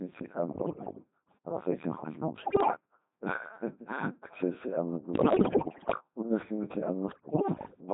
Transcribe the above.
לי טיאמנו ביהום ראה פאיטין חרג ליהום שבח חהה הדאק ש’י אלאש יאמנו בוו’גוד דיאלהום, ואלנאס לי מא כיאמנוש ביהום